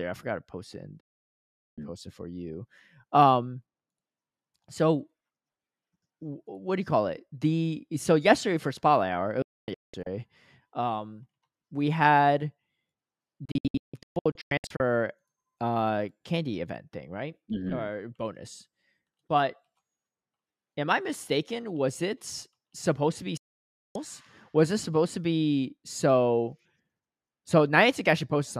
I forgot to post it in mm. me post it for you. Um, so what do you call it? The so yesterday for Spotlight Hour, it was my yesterday. Um, we had the double transfer uh candy event thing, right? Mm-hmm. Or bonus. But am I mistaken? Was it supposed to be else? Was it supposed to be so? So Niantic actually posted